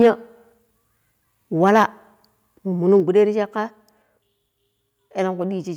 wala munun gboɗe ti shakka elekui diiji